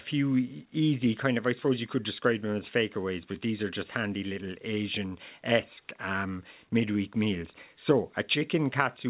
few easy kind of, I suppose you could describe them as fakeaways, but these are just handy little Asian esque um, midweek meals. So a chicken katsu